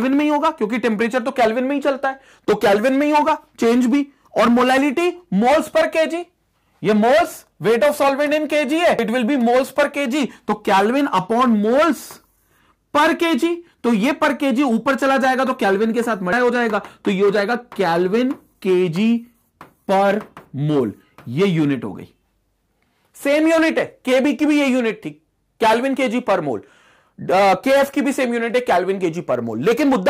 में ही होगा क्योंकि टेम्परेचर तो कैलविन में ही चलता है तो कैलविन में ही होगा चेंज भी और मोलालिटी मोल्स पर केजी ये moles weight of solvent in G है it will be moles per G तो kelvin upon moles per KG तो ये पर केजी ऊपर चला जाएगा तो कैलविन के साथ मल्टीप्लाई हो जाएगा तो ये हो जाएगा कैलविन केजी पर मोल ये यूनिट हो गई सेम यूनिट है केबी की भी ये यूनिट थी कैलविन केजी पर मोल के एफ की भी सेम यूनिट है कैलविन केजी पर मोल लेकिन मुद्दा